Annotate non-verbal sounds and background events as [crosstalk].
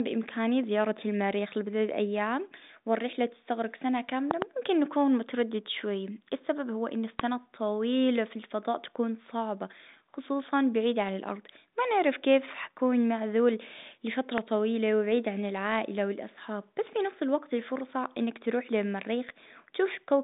ظنيتش أن نمشي [hesitation] عام كامل على خاطر رحلة وزيادة خطر الفضاء كبير [hesitation] ما نضمنش حتى يعني نرجع تاني [hesitation] نحس أن الأرض فيها